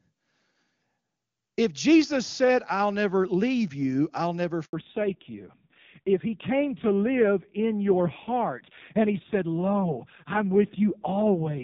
If Jesus said, I'll never leave you, I'll never forsake you. If he came to live in your heart and he said, Lo, I'm with you always,